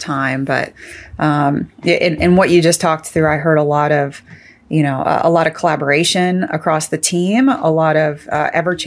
time. But um, in, in what you just talked through, I heard a lot of you know a, a, lot of collaboration across the team a lot of uh, ever